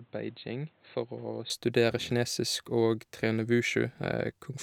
Beijing for å studere kinesisk og trene wushu, kung